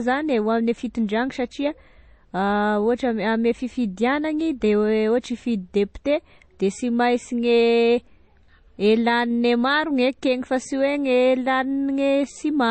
zany hoane fitondrana satria ny ame fifidianany de ohatry hifidy depiote de sy mainsy gne e lanine maro gn'ekegny, fa sy gne lagnigne sy